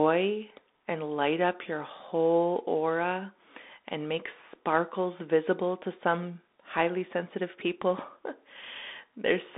joy and light up your whole aura and make sparkles visible to some highly sensitive people. There's